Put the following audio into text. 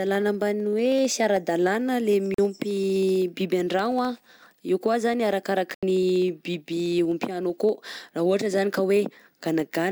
Aradalana mban'ny hoe sy aradalana le miompy biby an-dragno, io koa zany arakaraka ny biby ompianao akao raha ohatra zany ka hoe ganagana,